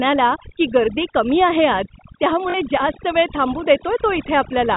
म्हणाला की गर्दी कमी आहे आज. त्यामुळे जास्त वेळ थांबू देतोय तो इथे आपल्याला.